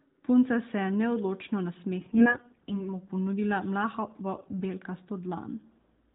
Punca se je neodločno nasmehnila in mu ponudila mlahavo, belkasto dlan.